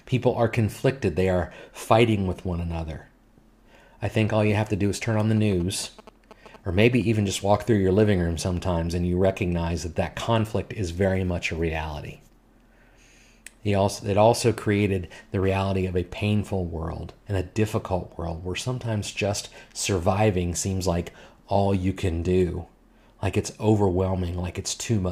People are conflicted, they are fighting with one another. I think all you have to do is turn on the news, or maybe even just walk through your living room sometimes, and you recognize that that conflict is very much a reality. Also, it also created the reality of a painful world and a difficult world where sometimes just surviving seems like all you can do, like it's overwhelming, like it's too